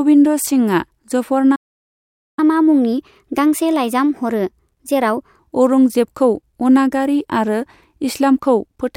गोबिन्द सिंहआ जफरनामा मुंनि गांसे लाइजाम हरो, जेराव औरंगजेबखौ अनागारि आरो इस्लामखौ फोथाय